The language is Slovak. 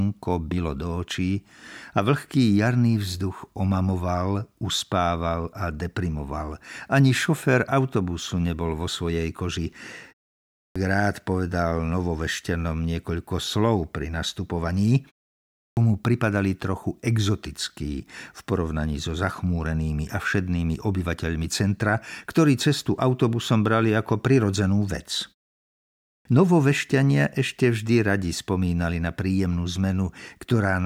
slnko bylo do očí a vlhký jarný vzduch omamoval, uspával a deprimoval. Ani šofér autobusu nebol vo svojej koži. rád povedal novoveštenom niekoľko slov pri nastupovaní, mu pripadali trochu exotickí v porovnaní so zachmúrenými a všednými obyvateľmi centra, ktorí cestu autobusom brali ako prirodzenú vec. Novovešťania ešte vždy radi spomínali na príjemnú zmenu, ktorá